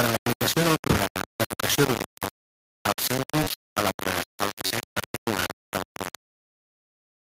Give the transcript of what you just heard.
a l'aplicació del programa d'educació bilingüe, els centres elaboraran el disseny particular del programa.